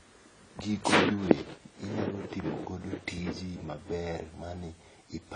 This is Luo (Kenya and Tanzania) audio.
giko dwe inyalo timo godo tiji ma ber ma